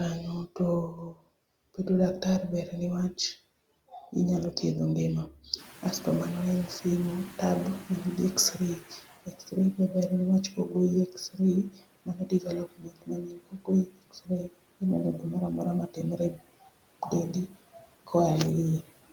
kanyo tooo nitie daktari niwach onyalo thiedho ngima. Asto mano en simu, tab manigi x-ray[,x-ray be ber niwach kogoyi x-ray to mano development manyien ,ka ogoyi x-ray ineno gimoro amora ma timore e dendi koa, eee..